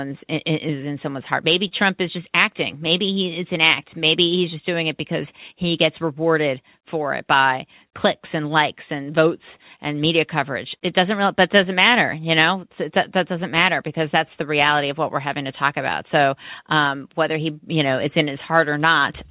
is in someone's heart maybe trump is just acting maybe he it's an act maybe he's just doing it because he gets rewarded for it by clicks and likes and votes and media coverage it doesn't really but doesn't matter you know that, that doesn't matter because that's the reality of what we're having to talk about so um, whether he you know it's in his heart or not